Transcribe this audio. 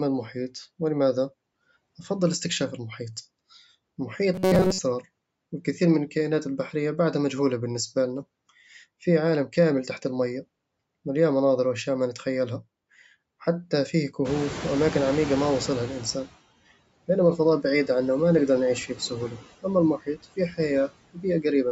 المحيط؟ ولماذا؟ أفضّل استكشاف المحيط المحيط مليان أسرار، والكثير من الكائنات البحرية بعدها مجهولة بالنسبالنا. فيه عالم كامل تحت المية، مليان مناظر وأشياء ما نتخيلها، حتى فيه كهوف وأماكن عميقة ما وصلها الإنسان بينما الفضاء بعيد عنّا وما نقدر نعيش فيه بسهولة، أما المحيط، فيه حياة وبيئة قريبة